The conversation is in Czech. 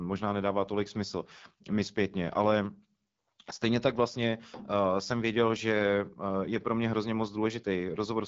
možná nedává tolik smysl mi zpětně, ale Stejně tak vlastně uh, jsem věděl, že uh, je pro mě hrozně moc důležitý rozhovor